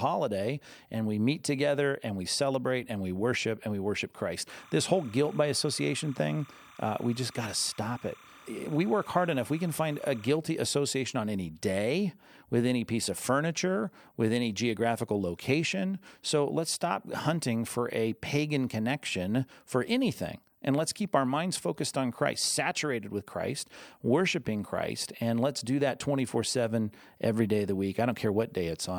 holiday and we meet together and we celebrate and we worship and we worship Christ. This whole guilt by association thing, uh, we just got to stop it. We work hard enough. We can find a guilty association on any day, with any piece of furniture, with any geographical location. So let's stop hunting for a pagan connection for anything. And let's keep our minds focused on Christ, saturated with Christ, worshiping Christ. And let's do that 24 7 every day of the week. I don't care what day it's on.